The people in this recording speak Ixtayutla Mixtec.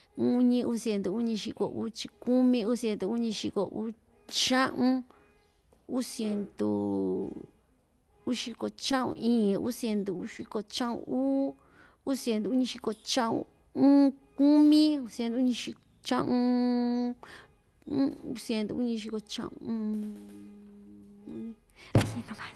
Uñi, uu siendu uñixiko uchi kumi, uu siendu uñixiko uch cha'un, uu siendu uxiko cha'un iin, uu siendu uxiko cha'un uu, uu siendu uñixiko cha'un uun kumi, uu siendu uñixiko cha'un, uu siendu uñixiko cha'un.